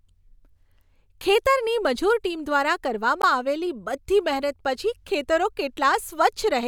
ખેતરની મજૂર ટીમ દ્વારા કરવામાં આવેલી બધી મહેનત પછી ખેતરો કેટલા સ્વચ્છ રહે